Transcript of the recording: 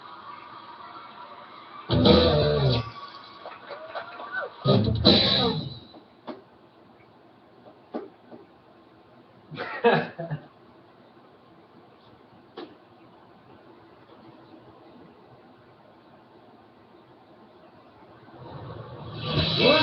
Thank you.